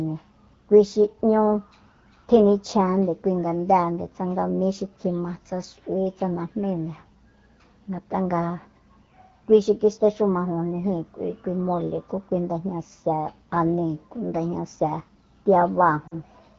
kui xi n´ñu tjinchjenjande kui ngandéende tsannga míxi kjima tsa s'ui tsa najmínde ngat'a nga kui xi kistexumajojni jíin k'ui kui mole ku kui ndajña sée aníi kui ndajña se tiabáa